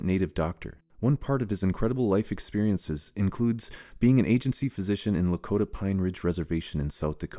native doctor. One part of his incredible life experiences includes being an agency physician in Lakota Pine Ridge Reservation in South